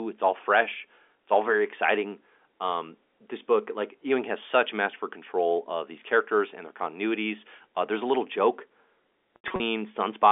It's all fresh. It's all very exciting. Um, this book, like Ewing, has such masterful control of these characters and their continuities. Uh, there's a little joke between Sunspot